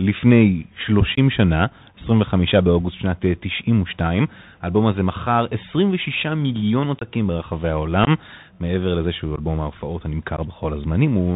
לפני 30 שנה, 25 באוגוסט שנת 92. אה, האלבום הזה מכר 26 מיליון עותקים ברחבי העולם. מעבר לזה שהוא אלבום ההופעות הנמכר בכל הזמנים, הוא